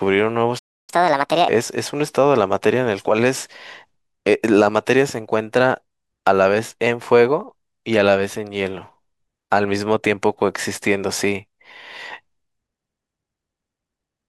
descubrir un nuevo estado de la materia, es, es un estado de la materia en el cual es, eh, la materia se encuentra a la vez en fuego y a la vez en hielo, al mismo tiempo coexistiendo, sí.